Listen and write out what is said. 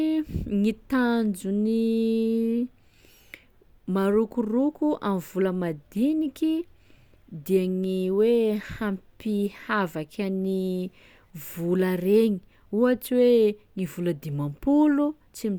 gny tanjon'ny marokoroko amy vola madiniky dia gny hoe hampihavaky an'ny vola regny, ohatsy hoe ny vola dimampolo tsy